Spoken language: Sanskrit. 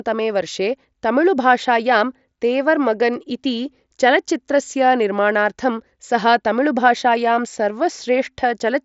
तमे वर्षे, तमिळुभाषायां 'तेवर् मगन्' इति चलच्चित्रस्य निर्माणार्थं, सः तमिळुभाषायां सर्वश्रेष्ठचलच्चित्रमिति